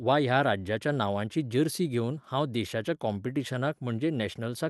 वा ह्या राज्याच्या नांवाची जर्सी घेवन हांव देशाच्या कोंपिटिशनाक म्हणजे नेशनल्साक